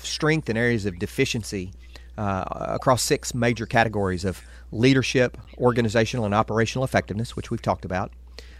strength and areas of deficiency uh, across six major categories of leadership, organizational and operational effectiveness, which we've talked about,